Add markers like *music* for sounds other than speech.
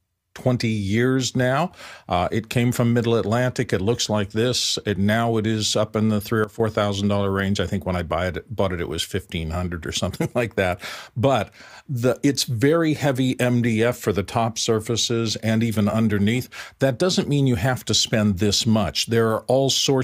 20 years now. Uh, it came from Middle Atlantic. It looks like this. It now it is up in the three or four thousand dollar range. I think when I buy it, bought it, it was fifteen hundred or *laughs* something like that. But the it's very heavy MDF for the top surfaces and even underneath. That doesn't mean you have to spend this much. There are all sorts